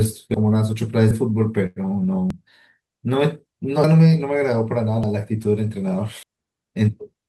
Entonces fue como unas ocho clases fútbol, pero no, no, me- no, no me, no me agradó para nada la, la actitud del entrenador. Entonces,